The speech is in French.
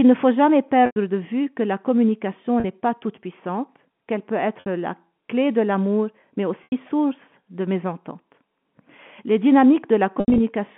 ne faut jamais perdre de vue que la communication n'est pas toute puissante, qu'elle peut être la clé de l'amour, mais aussi source de mésentente. Les dynamiques de la communication